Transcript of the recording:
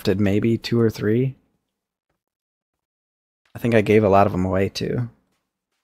maybe two or three. I think I gave a lot of them away too.